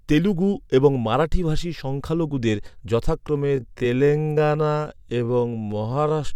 তেলুগু এবং মারাঠি ভাষী সংখ্যালঘুদের, যথাক্রমে তেলেঙ্গানা এবং মহারাষ্ট্র